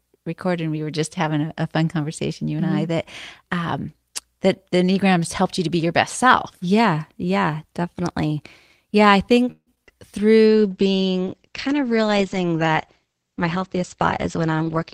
recorded, and we were just having a, a fun conversation, you and mm-hmm. I, that um, that the Enneagrams helped you to be your best self. Yeah, yeah, definitely. Yeah, I think through being kind of realizing that my healthiest spot is when I'm working